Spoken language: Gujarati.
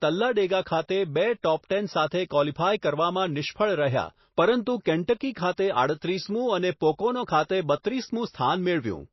તલ્લાડેગા ખાતે બે ટોપ ટેન સાથે ક્વોલિફાય કરવામાં નિષ્ફળ રહ્યા પરંતુ કેન્ટકી ખાતે આડત્રીસમું અને પોકોનો ખાતે બત્રીસમું સ્થાન મેળવ્યું.